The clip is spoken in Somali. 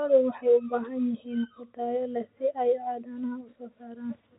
Lo'du waxay u baahan yihiin quud tayo leh si ay caanaha u soo saaraan.